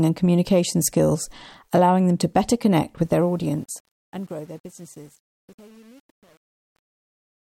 and communication skills, allowing them to better connect with their audience and grow their businesses. With her unique approach that blends psychology,